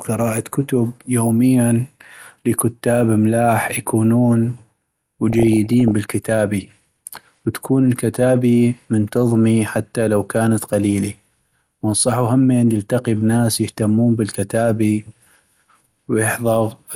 بقراءة كتب يومياً لكتاب املاح يكونون وجيدين بالكتابي وتكون الكتابي منتظمي حتى لو كانت قليلي ، وانصحو همين يلتقي بناس يهتمون بالكتابي ، ويحضغ